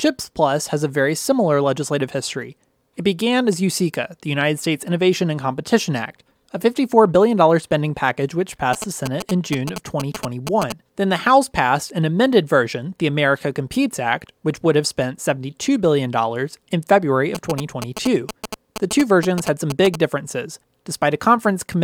CHIPS Plus has a very similar legislative history. It began as USICA, the United States Innovation and Competition Act, a $54 billion spending package which passed the Senate in June of 2021. Then the House passed an amended version, the America Competes Act, which would have spent $72 billion in February of 2022. The two versions had some big differences despite a conference committee